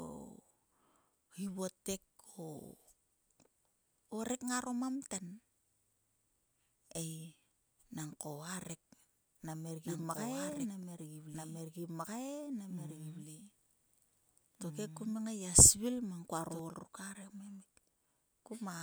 hivotek o rek ngaro mamten nangko a rek nam her gia vle. Tokhe kum ngai gia svill mang kuaro d ruk aehe kmemik. Kuma